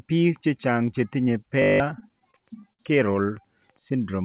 biik chechang chetinye Baller Gerold syndrome